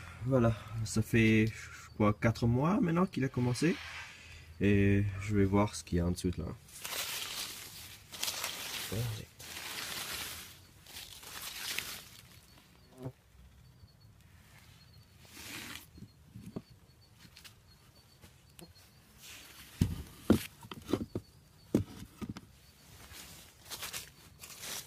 voilà, ça fait quoi 4 mois maintenant qu'il a commencé et je vais voir ce qu'il y a en dessous là.